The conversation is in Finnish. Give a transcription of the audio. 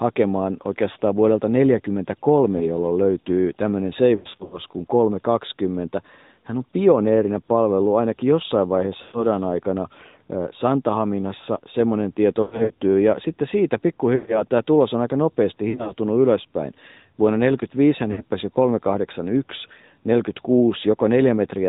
hakemaan oikeastaan vuodelta 1943, jolloin löytyy tämmöinen seivastulos kuin 320. Hän on pioneerinä palvelu ainakin jossain vaiheessa sodan aikana Santahaminassa, semmoinen tieto löytyy. Ja sitten siitä pikkuhiljaa tämä tulos on aika nopeasti hinautunut ylöspäin. Vuonna 1945 hän hyppäsi jo 381 46 joko 4 metriä